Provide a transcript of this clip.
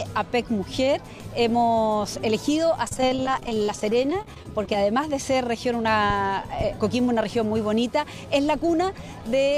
APEC Mujer hemos elegido hacerla en La Serena, porque además de ser región una, eh, Coquimbo una región muy bonita, es la cuna de